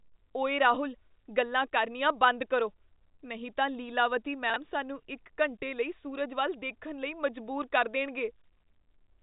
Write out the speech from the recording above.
ਓਏ ਰਾਹੁਲ! ਗੱਲਾਂ ਕਰਨੀਆਂ ਬੰਦ ਕਰੋ, ਨਹੀਂ ਤਾਂ ਲੀਲਾਵਤੀ ਮੈਮ ਸਾਨੂੰ ਇੱਕ ਘੰਟੇ ਲਈ ਸੂਰਜ ਵੱਲ ਦੇਖਣ ਲਈ ਮਜਬੂਰ ਕਰ ਦੇਣਗੇ।